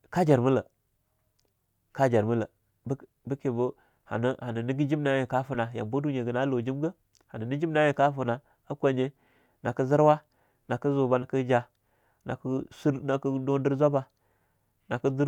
ka jarmilah, ka jar milah, beke bo hanah nigejin na eing ka fenah, yabahwa dunyi hagah nan lujimgah hanah nigejim na eing ka fah na a kwanye naka zirwa naka zu banake jah nake sur nake dundir zwabah, nake zir